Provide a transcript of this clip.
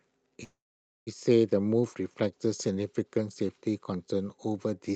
it's said the move reflects the significant safety concerns over these